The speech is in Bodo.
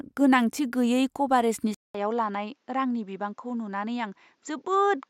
गोनांथि गैयै क'भारेजनि सायाव लानाय रांनि बिबांखौ नुनानै आं जोबोद